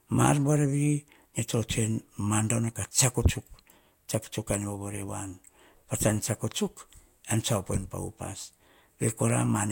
Maar buar veri nene tsotsoe nu. Madono ka tsiako tsuk ar nene vovore voanu. Pa tsan tsiako tsuk, en tsa o poem pa upas. Vei kora, ma ar ne